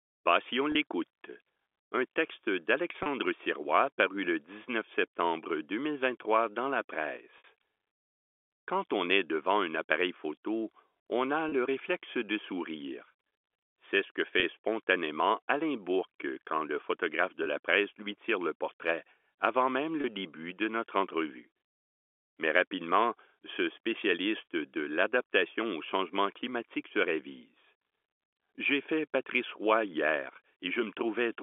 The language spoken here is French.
Pas si on l'écoute. Un texte d'Alexandre Sirois paru le 19 septembre 2023 dans la presse. Quand on est devant un appareil photo, on a le réflexe de sourire. C'est ce que fait spontanément Alain Bourque quand le photographe de la presse lui tire le portrait, avant même le début de notre entrevue. Mais rapidement, ce spécialiste de l'adaptation au changement climatique se révise. J'ai fait Patrice Roy hier, et je me trouvais